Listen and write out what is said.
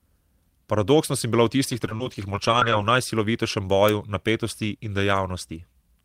Paradoksno sem bila v tistih trenutkih molčanja v najsilovitejšem boju, napetosti in dejavnosti.